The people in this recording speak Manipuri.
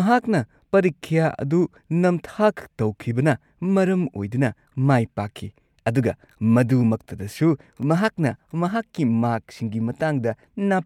ꯃꯍꯥꯛꯅ ꯄꯔꯤꯈ꯭ꯌꯥ ꯑꯗꯨ ꯅꯝꯊꯥꯛ ꯇꯧꯈꯤꯕꯅ ꯃꯔꯝ ꯑꯣꯏꯗꯨꯅ ꯃꯥꯏ ꯄꯥꯛꯈꯤ ꯑꯗꯨꯒ ꯃꯗꯨꯃꯛꯇꯗꯁꯨ ꯃꯍꯥꯛꯅ ꯃꯍꯥꯛꯀꯤ ꯃꯥꯔꯛꯁꯤꯡꯒꯤ ꯃꯇꯥꯡꯗ